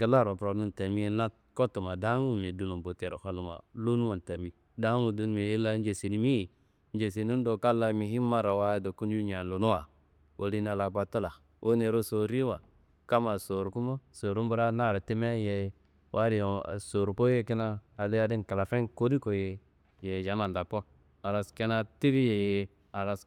nglaro ronun tami, na kotuma dangumbe dunuyi bo telefonnumma liwunumman tami dangumu hilla ngesnimiye, ngesnindo kalla muhim marawayid kunju ñanduwa woli na la kotula. Onero sorruyiwa kamma sorkumo, sorun braad naro timia yeyi, wu adi sorkoyi ye kina haliye adin klafen kodukoyi ye. Yeyi yamman ndoku halas kina tirriyei halas